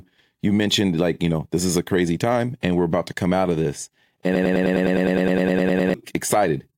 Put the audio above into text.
you mentioned like you know this is a crazy time and we're about to come out of this. And look excited.